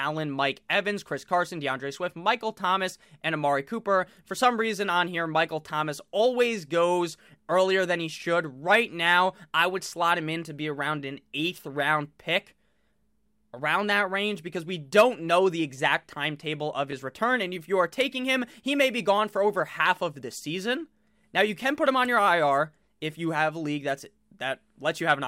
Allen, Mike Evans, Chris Carson, D'Andre Swift, Michael Thomas, and Amari Cooper. For some reason on here, Michael Thomas always goes earlier than he should. Right now, I would slot him in to be around an eighth round pick around that range because we don't know the exact timetable of his return. And if you are taking him, he may be gone for over half of the season. Now you can put him on your IR if you have a league that's that lets you have an